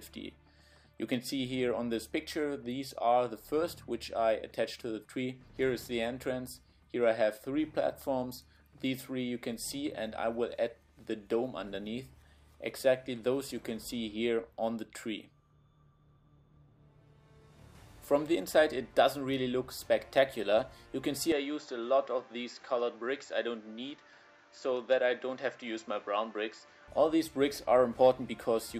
50. You can see here on this picture, these are the first which I attached to the tree. Here is the entrance. Here I have three platforms. These three you can see and I will add the dome underneath. Exactly those you can see here on the tree. From the inside it doesn't really look spectacular. You can see I used a lot of these colored bricks I don't need so that I don't have to use my brown bricks. All these bricks are important because you